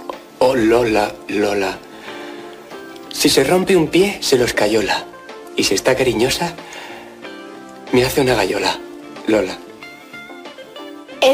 Oh, Lola, Lola. Si se rompe un pie, se los cayola. Y si está cariñosa, me hace una gallola. Lola. Es,